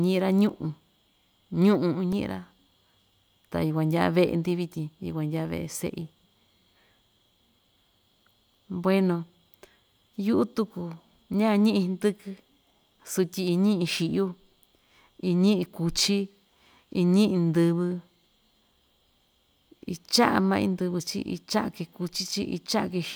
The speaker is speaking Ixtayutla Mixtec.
iñi'i‑ra ñu'un, ñu'un iñi'i‑ra ta yukuan ndyaa ve'e‑ndi vityin yukuan ndyaa ve'e se'i bueno yu'u tuku ñañi'i hndɨkɨ sutyi iñi'i xi'yu iñi'i kuchí iñi'i ndivɨ icha'a ma'i ndɨvɨ chii, icha'a‑ke kuchi chií, icha'a‑ke